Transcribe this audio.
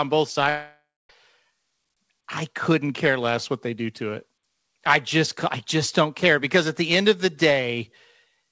on both sides I couldn't care less what they do to it. I just I just don't care because at the end of the day,